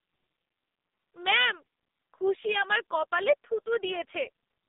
Ma'am, খুশি আমার কপালে থুথু দিয়েছে।